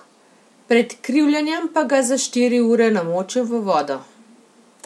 pred krivljenjem pa ga za štiri ure namočim v vodo.